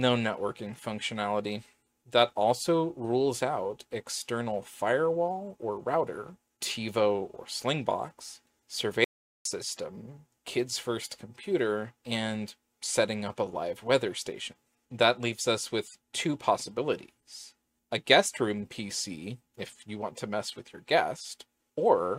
no networking functionality. That also rules out external firewall or router, TiVo or Slingbox, surveillance system, kids first computer, and setting up a live weather station. That leaves us with two possibilities. A guest room PC, if you want to mess with your guest, or